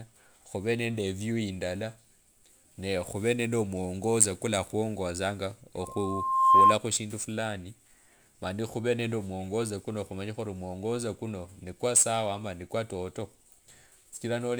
khuvee nende review indala ne khuve naenda omwongoso kulakhwongosanga okhula khushindu fulani mani khuve nende omwongoso kuno khumanye khuri omwongoso kuno ni kwa sawa ama ni kwatoto shichira